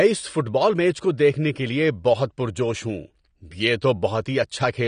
اس football match کو دیکھنے کے لیے بہت پرجوش ہوں! یہ تو بہت ہی اچھا کھیل